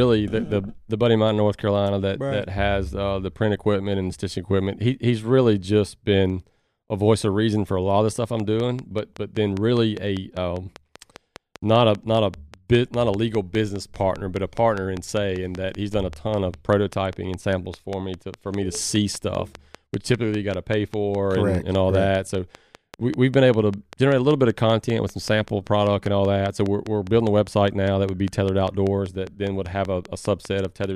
really the, the, the buddy of mine in North Carolina that right. that has uh, the print equipment and stitching equipment. He he's really just been a voice of reason for a lot of the stuff I'm doing, but but then really a um, not a not a bit not a legal business partner, but a partner in say, and that he's done a ton of prototyping and samples for me to for me to see stuff, which typically you got to pay for and, and, all right. that. So we, have been able to generate a little bit of content with some sample product and all that. So we're, we're building a website now that would be tethered outdoors that then would have a, a subset of tethered